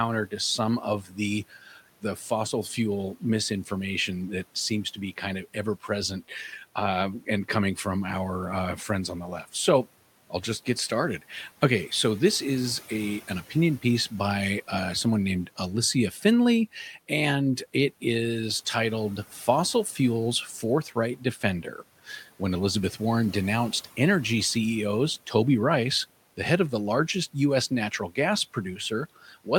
counter to some of the the fossil fuel misinformation that seems to be kind of ever present uh, and coming from our uh, friends on the left. So I'll just get started. Okay, so this is a an opinion piece by uh, someone named Allysia Finley, and it is titled "Fossil Fuels Forthright Defender." When Elizabeth Warren denounced energy CEOs Toby Rice, the head of the largest U.S. natural gas producer,